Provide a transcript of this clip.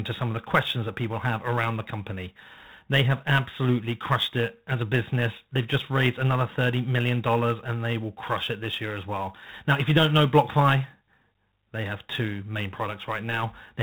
into some of the questions that people have around the company. They have absolutely crushed it as a business. They've just raised another $30 million and they will crush it this year as well. Now, if you don't know BlockFi, they have two main products right now. They